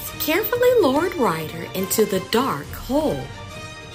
carefully lured Ryder into the dark hole